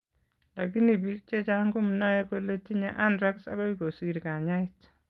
Lakini biik chechang' komnoe kole tinye anthrax akoi kosiir kanyaeet